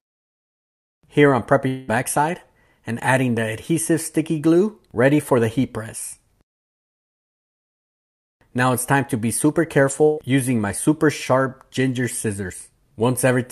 Here I'm prepping backside and adding the adhesive sticky glue ready for the heat press. Now it's time to be super careful using my super sharp Gingher scissors. Once everything